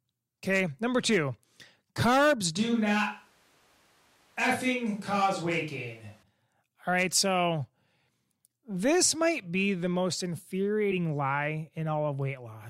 Okay. Number two, carbs do not effing cause weight gain. All right. So this might be the most infuriating lie in all of weight loss